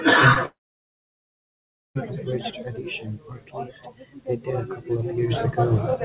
The unabridged edition, or at least they did a couple of years ago.